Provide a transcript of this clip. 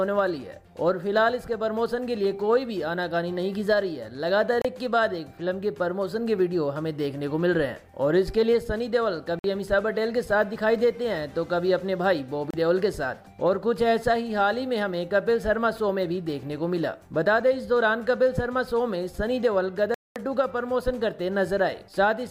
होने वाली है और फिलहाल इसके प्रमोशन के लिए कोई भी आनाकानी नहीं की जा रही है लगातार एक के बाद एक फिल्म के प्रमोशन के वीडियो हमें देखने को मिल रहे हैं और इसके लिए सनी देवल कभी अमीषा पटेल के साथ दिखाई देते हैं तो कभी अपने भाई बॉबी देवल के साथ और कुछ ऐसा ही हाल ही में हमें कपिल शर्मा शो में भी देखने को मिला बता दें इस दौरान कपिल शर्मा शो में सनी देवल गदर टू का प्रमोशन रोशन करते नजर आए साथ ही